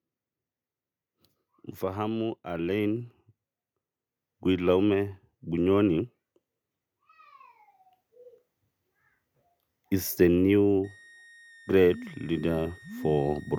Mfahamu Alain-Guillaume Bunyoni, olarikoni kitok ngejuk le